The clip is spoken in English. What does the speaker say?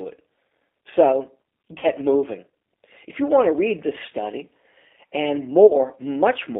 it. So get moving. If you want to read this study and more, much